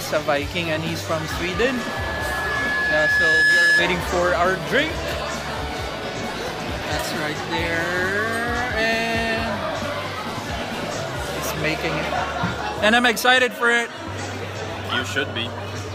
a Viking and he's from Sweden. Yeah, so we are waiting for our drink. That's right there. And he's making it. And I'm excited for it. You should be.